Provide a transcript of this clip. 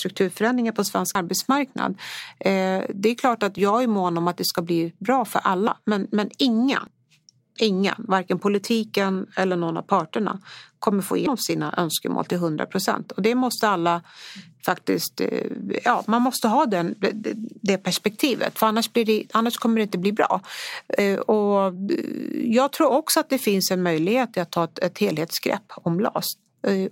strukturförändringar på svensk arbetsmarknad. Eh, det är klart att jag är mån om att det ska bli bra för alla, men, men ingen Ingen, varken politiken eller någon av parterna kommer få igenom sina önskemål till 100 procent. Och det måste alla faktiskt, eh, ja man måste ha den, det perspektivet för annars, blir det, annars kommer det inte bli bra. Eh, och eh, jag tror också att det finns en möjlighet att ta ett, helhetsgrepp om LAS.